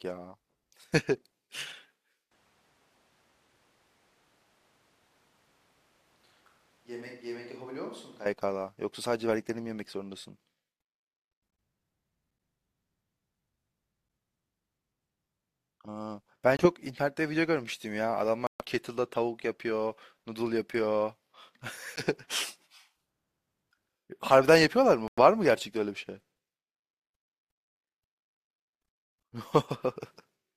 ya. Yemek yemek yapabiliyor musun KYK'da? Yoksa sadece verdiklerini mi yemek zorundasın? Aa, ben çok internette video görmüştüm ya. Adamlar kettle'da tavuk yapıyor, noodle yapıyor. Harbiden yapıyorlar mı? Var mı gerçekten öyle bir şey?